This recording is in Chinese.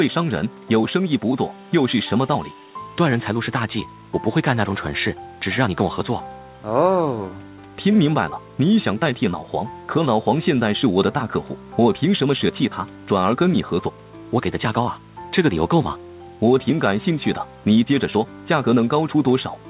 位商人，有生意不做又是什么道理？断人财路是大忌，我不会干那种蠢事。只是让你跟我合作。哦，听明白了，你想代替老黄，可老黄现在是我的大客户，我凭什么舍弃他，转而跟你合作？我给的价高啊，这个理由够吗？我挺感兴趣的，你接着说，价格能高出多少？